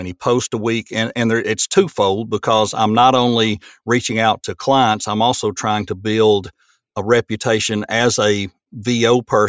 many posts a week, and and there, it's twofold because I'm not only reaching out to clients, I'm also trying to build a reputation as a VO person,